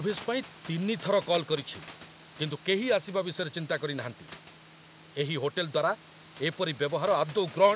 Service ପାଇଁ ତିନିଥର call କରିଛି, କିନ୍ତୁ କେହି ଆସିବା ବିଷୟରେ ଚିନ୍ତା କରିନାହାନ୍ତି! ଏହି ହୋଟେଲ୍‌ ଦ୍ୱାରା ଏପରି ବ୍ୟବହାର ଆଦୌ ଗ୍ରହଣୀୟ